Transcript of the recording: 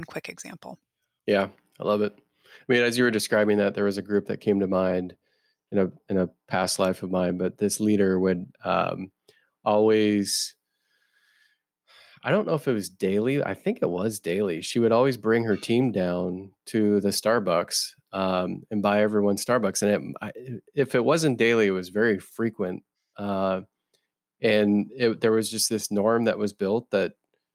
quick example yeah i love it i mean as you were describing that there was a group that came to mind in a in a past life of mine, but this leader would um, always. I don't know if it was daily. I think it was daily. She would always bring her team down to the Starbucks um, and buy everyone Starbucks. And it, if it wasn't daily, it was very frequent. Uh, and it, there was just this norm that was built that